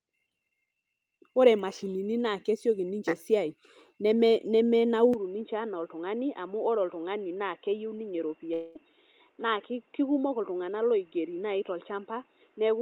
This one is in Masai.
Ore mashinini naa kesioki ninche esiai , neme, nemenauru ninche anaa oltungani amu ore oltungani naa keyieu ninye ropiyiani naa kikumok iltunganak loigeri nai tolchamba , neeku enaikash